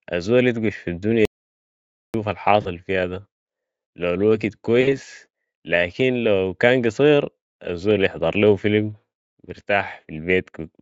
الزول يدقش في الدنيا يشوف الحاصل فيها ده ، لو الوكت كويس لكن لو كان قصير الزول يحضر ليه فام يرتاح في البيت